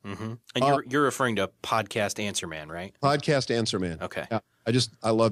Mm-hmm. And uh, you're, you're referring to podcast Answer Man, right? Podcast Answer Man. Okay. I, I just I love